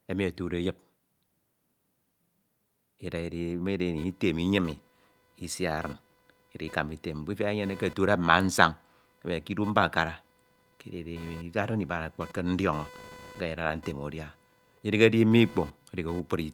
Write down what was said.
emi otude eyip ida idi imalda imi item eyium isi adin ida ikama item mkpo ifiak inyene eke mbasañ, emi edide k’idu mbakara ka adin iba oro kpo̱t ke ndiọñọ edad ntem udia idighedi mi ikpoñ edi ke kpukpru